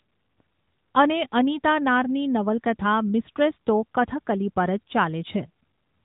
અને અનીતા નારની નવલકથા મીસ્ટ્રેસ તો કથકલી પર જ ચાલે છે.